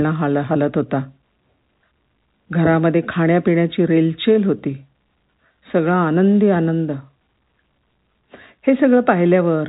हाल हालत होता घरामध्ये खाण्यापिण्याची रेलचेल होती सगळा आनंदी आनंद हे सगळं पाहिल्यावर